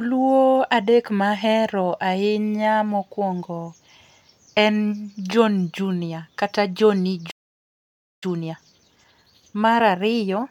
dholuo adek mahero ahinya. Mokwongo en John Junior kata Johny Junior. Mar ariyo